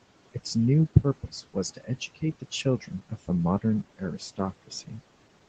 Its new purpose was to educate the children of the modern aristocracy.